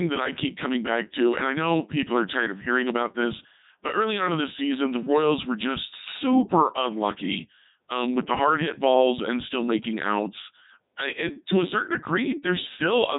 that I keep coming back to, and I know people are tired of hearing about this, but early on in the season, the Royals were just super unlucky um, with the hard hit balls and still making outs. I, it, to a certain degree, they're still